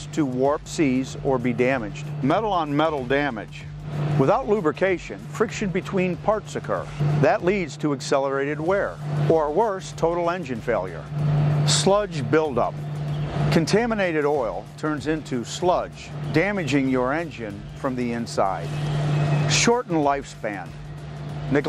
to warp, seize, or be damaged. Metal-on-metal -metal damage. Without lubrication, friction between parts occur. That leads to accelerated wear, or worse, total engine failure. Sludge buildup. Contaminated oil turns into sludge, damaging your engine from the inside. Shorten lifespan.